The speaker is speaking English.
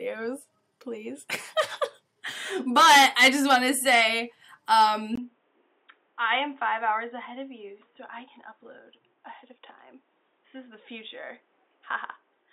videos, please. but I just want to say, um, I am five hours ahead of you, so I can upload ahead of time. This is the future. Haha.